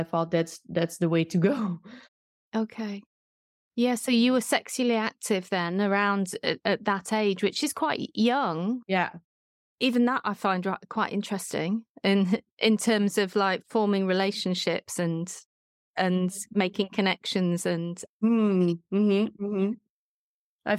thought that's that's the way to go. Okay. Yeah, so you were sexually active then around at, uh, at that age, which is quite young. Yeah. Even that I find quite interesting in in terms of like forming relationships and and making connections and mm, mm-hmm, mm-hmm. I